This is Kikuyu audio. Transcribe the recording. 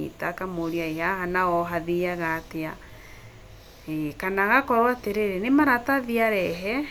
akamũrĩa''ĩ haha naho hathiaga atĩa'', ĩ kana agakorwo atĩrĩrĩ nĩ maratathi arehe,